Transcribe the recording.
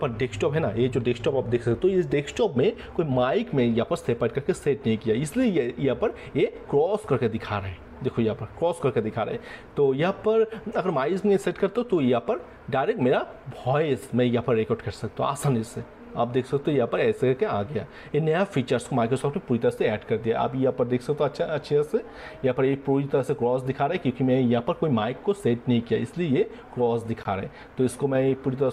पर डेस्कटॉप है ना ये जो डेस्कटॉप आप देख सकते हो इस डेस्कटॉप में कोई माइक में यहाँ पर सेपरेट करके सेट नहीं किया इसलिए यहाँ पर ये क्रॉस करके दिखा रहे हैं देखो यहाँ पर क्रॉस करके दिखा रहे तो यहाँ पर अगर माइज में सेट करते हो तो यहाँ पर डायरेक्ट मेरा वॉइस मैं यहाँ पर रिकॉर्ड कर सकता हूँ आसानी से आप देख सकते हो यहाँ पर ऐसे करके आ गया ये नया फीचर्स को माइक्रोसॉफ्ट ने पूरी तरह से ऐड कर दिया आप यहाँ पर देख सकते हो अच्छा अच्छे से यहाँ पर ये पूरी तरह से क्रॉस दिखा रहा है क्योंकि मैं यहाँ पर कोई माइक को सेट नहीं किया इसलिए ये क्रॉस दिखा रहे हैं तो इसको मैं पूरी तरह